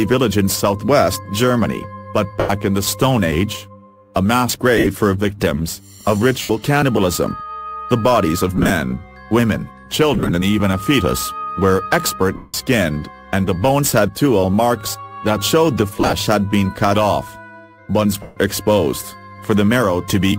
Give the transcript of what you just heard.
village in southwest Germany, but back in the Stone Age. A mass grave for victims, of ritual cannibalism. The bodies of men, women, children and even a fetus, were expertly skinned, and the bones had tool marks, that showed the flesh had been cut off. Bones exposed, for the marrow to be